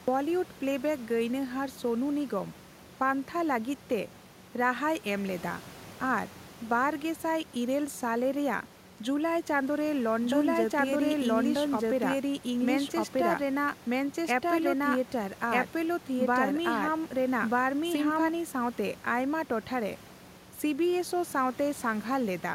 Bollywood playback ᱜᱟᱭᱱᱟᱦᱟᱨ ᱥᱳᱱᱩ ᱱᱤᱜᱚᱢ ᱯᱟᱱᱛᱷᱟ ᱞᱟᱹᱜᱤᱫ ᱛᱮ ᱨᱟᱦᱟᱭ ᱮᱢ ᱞᱮᱫᱟ ᱟᱨ ᱵᱟᱨᱜᱮᱥᱟᱭ ᱤᱨᱟᱹᱞ ᱥᱟᱞᱮ ᱨᱮᱭᱟᱜ ᱡᱩᱞᱟᱭ ᱪᱟᱸᱫᱚ ᱨᱮ ᱞᱚᱱᱰᱚᱱ ᱡᱟᱹᱛᱤᱭᱟᱹᱨᱤ ᱤᱝᱞᱤᱥ ᱳᱯᱮᱨᱟ, ᱢᱮᱱᱪᱮᱥᱴᱟᱨ ᱨᱮᱱᱟᱜ ᱮᱯᱳᱞᱳ ᱛᱷᱤᱭᱮᱴᱟᱨ ᱟᱨ ᱵᱟᱨᱢᱤᱝᱦᱟᱢ ᱨᱮᱱᱟᱜ ᱥᱤᱢᱯᱷᱟᱱᱤ ᱥᱟᱶᱛᱮ ᱟᱭᱢᱟ ᱴᱚᱴᱷᱟ ᱨᱮ ᱥᱤᱵᱤᱮᱥᱳ ᱥᱟᱶᱛᱮᱭ ᱥᱟᱸᱜᱷᱟᱨ ᱞᱮᱫᱟ